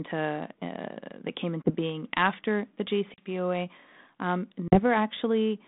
into uh, that came into being after the JCPOA um, never actually